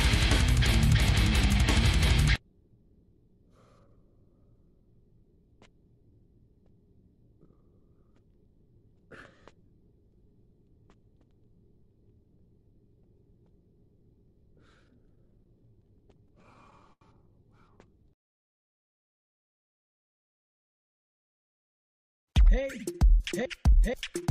Hey, hey, hey,